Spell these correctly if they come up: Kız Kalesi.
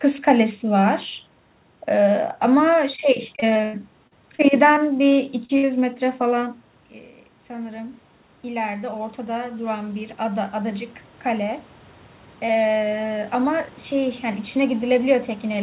Kız Kalesi var. E, ama şey e, kıyıdan bir 200 metre falan e, sanırım ileride ortada duran bir ada, adacık kale. E, ama şey yani içine gidilebiliyor tekneyle